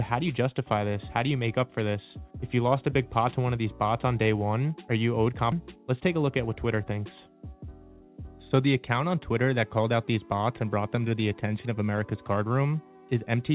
how do you justify this? How do you make up for this? If you lost a big pot to one of these bots on day one, are you owed compensation? Let's take a look at what Twitter thinks. So the account on Twitter that called out these bots and brought them to the attention of America's card room is MTT